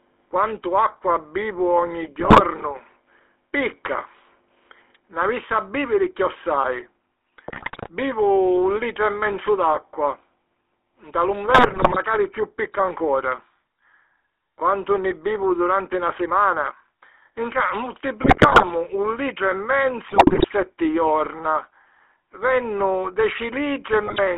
Quantu acqua bivu ogni jornu? Picca; nn'avissi a bìviri chiossai. Bivu un litru e menzu d'acqua. Nta lu nvernu, macari chiù picca ancora. Quantu nni bivu duranti na simana? 'Nca, multiplicamu un litru e menzu pi setti jorna: vennu deci litri e